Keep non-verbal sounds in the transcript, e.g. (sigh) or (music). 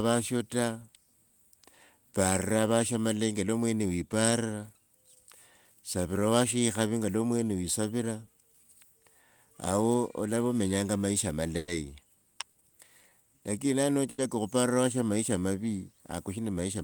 avasho ta paarira, avasho ama leyi shinga wesi wipaarira, savila owasho ikhavi shinga wesi wisavira, (noise) awo olava omenyanga amaisha malayi, lakini hata nochaka khupaarira owasho maisha mavi, ako shi na maisha